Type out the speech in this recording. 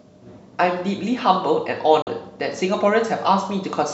I'm deeply humbled and honoured that Singaporeans have asked me to consider